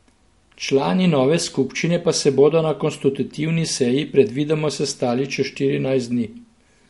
Člani nove skupščine pa se bodo na konstitutivni seji predvidoma sestali čez štirinajst dni.